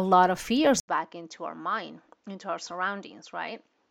lot of fears back into our mind, into our surroundings, right?